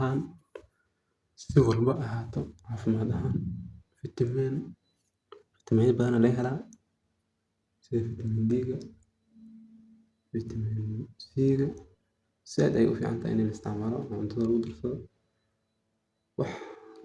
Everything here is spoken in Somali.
ahan si walbo ahato caafimad, fitemen, fitemena badan aa laga helaa, sida fitemen diga, fitemen siga. zaaid ayay uficantahay ini la isticmaalo oo cuntada lugu darsado, wax